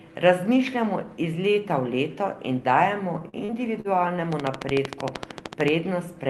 razmišljamo iz leta v leto in dajemo individualnemu napredku prednost